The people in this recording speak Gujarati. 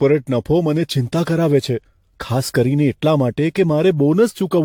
કોર્પોરેટ નફો મને ચિંતા કરાવે છે, ખાસ કરીને એટલાં માટે કે મારે બોનસ ચૂકવવું